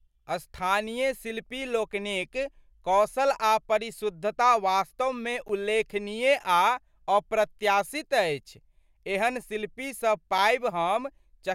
स्थानीय शिल्पी लोकनिक कौशल आ परिशुद्धता वास्तवमे उल्लेखनीय आ अप्रत्याशित अछि। एहन शिल्पी सब पाबि हम